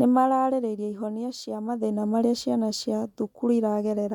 Nĩmararĩrĩirie ihonia cia mathĩna marĩa ciana cia thukuru iragerera